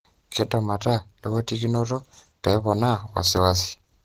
Kentemata lewotikinoto pepona wasiwasi?